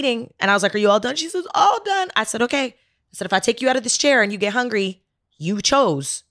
eating. And I was like, are you all done? She says, all done. I said, okay. I said, if I take you out of this chair and you get hungry, you chose